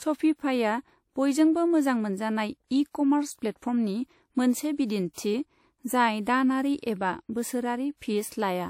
शपिफाइआ बयजोंबो मोजां मोनजानाय इ कमार्स प्लेटफर्मनि मोनसे बिदिन्थि जाय दानारि एबा बोसोरारि फिस लाया।